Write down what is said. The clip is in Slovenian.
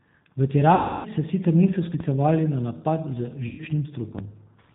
V Tirani se sicer niso sklicevali na napad z živčnim strupom.